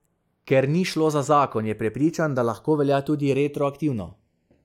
Ker ni šlo za zakon, je prepričan, da lahko velja tudi retroaktivno.